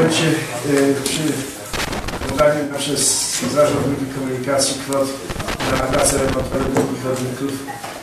konwencie przy podanie nam przez Zarząd Dróg Komunikacji kwot na pracę remontowe drugich chodników